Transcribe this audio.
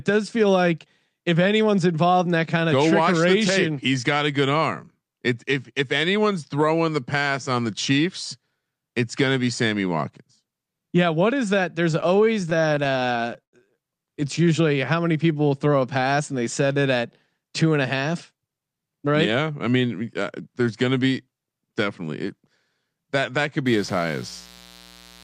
does feel like if anyone's involved in that kind of go watch the tape. He's got a good arm. It, if if anyone's throwing the pass on the Chiefs, it's gonna be Sammy Watkins. Yeah, what is that? There's always that. Uh, it's usually how many people throw a pass, and they said it at two and a half, right? Yeah, I mean, uh, there's gonna be definitely it, that that could be as high as three and a